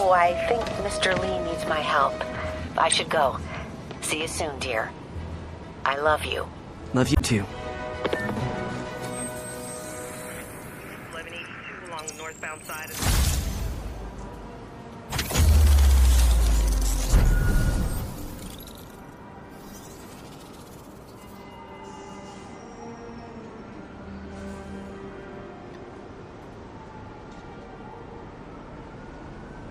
I think Mr. Lee needs my help. I should go. See you soon, dear. I love you. Love you too. northbound side